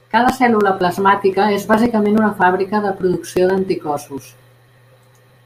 Cada cèl·lula plasmàtica és bàsicament una fàbrica de producció d'anticossos.